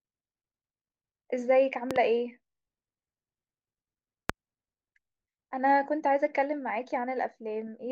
ازيك عاملة ايه؟ انا كنت عايزة اتكلم معاكي عن الافلام ايه